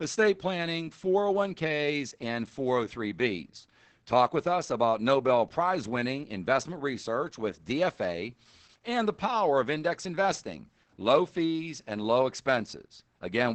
estate planning, 401ks, and 403bs. Talk with us about Nobel Prize winning investment research with DFA and the power of index investing, low fees, and low expenses. Again,